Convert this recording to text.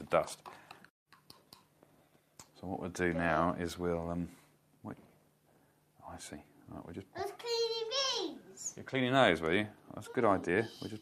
to dust. So what we'll do now is we'll, um, what Oh, I see. All right, just you're cleaning your nose, were you? That's a good idea. We just